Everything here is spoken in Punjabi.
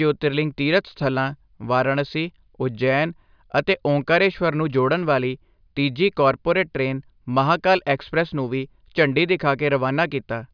ਜਯੋਤਿਰਲਿੰਗ ਤੀਰਥ ਸਥਲਾਂ ਵਾਰਾਣਸੀ, ਉਜੈਨ ਅਤੇ ਓਅੰਕਾਰੇਸ਼ਵਰ ਨੂੰ ਜੋੜਨ ਵਾਲੀ ਤੀਜੀ ਕਾਰਪੋਰੇਟ ਟ੍ਰੇਨ ਮਹਾਕਾਲ ਐਕਸਪ੍ਰੈੱਸ ਨੂੰ ਵੀ ਝੰਡੀ ਦਿਖਾ ਕੇ ਰਵਾਨਾ ਕੀਤਾ।